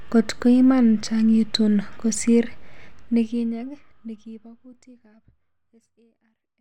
Kot ko iman chang itung kosr nikinye nikipa kutik ap SARS.